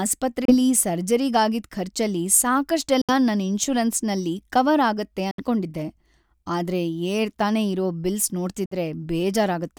ಆಸ್ಪತ್ರೆಲಿ ಸರ್ಜರಿಗ್‌ ಆಗಿದ್ ಖರ್ಚಲ್ಲಿ ಸಾಕಷ್ಟೆಲ್ಲ ನನ್‌ ಇನ್ಶೂರೆನ್ಸಲ್ ಕವರ್‌ ಆಗತ್ತೆ ಅನ್ಕೊಂಡಿದ್ದೆ, ಆದ್ರೆ ಏರ್ತಾನೇ ಇರೋ ಬಿಲ್ಸ್‌ ನೋಡ್ತಿದ್ರೆ ಬೇಜಾರಾಗತ್ತೆ.